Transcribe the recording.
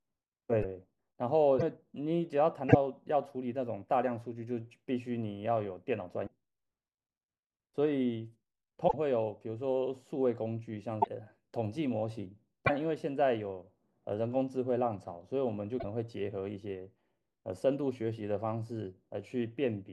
对对，然后为你只要谈到要处理那种大量数据，就必须你要有电脑专所以通会有，比如说数位工具，像呃统计模型。但但因为现在有呃人工智慧浪潮，所以我们就能会结合一些呃深度学习的方式，来去辨